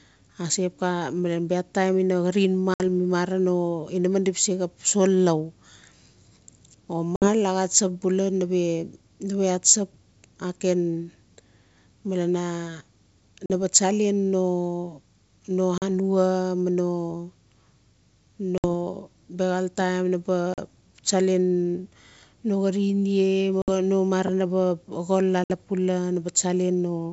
Asexap malan bia taim ina xarin mal mi no inaman di baa se xap sol o mal axa tsap bula nave-nave na baa tsalen no anwa ma no-no bexal taim tsalen no xarin ie no marang na baa xol laa lapula na ba tsalen no